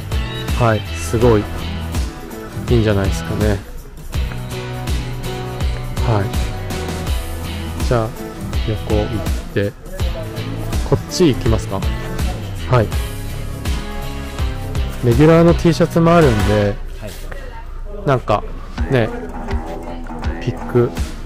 はい、はい、すごいいいんじゃないですかねはいじゃあ横行ってこっち行きますかはいレギュラーの T シャツもあるんで、なんかねピック